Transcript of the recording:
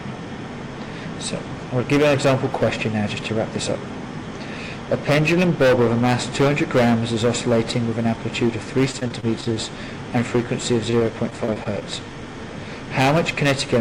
So I'll give you an example question now, just to wrap this up. A pendulum bob of a mass 200 grams is oscillating with an amplitude of 3 centimeters and frequency of 0.5 hertz. How much kinetic